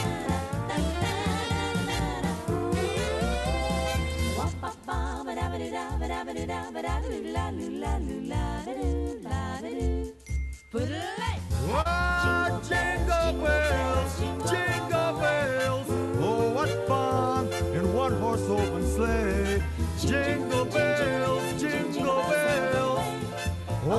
Put it